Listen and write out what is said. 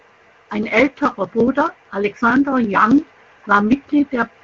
Ein älterer Bruder, Alexander Young, war Mitglied der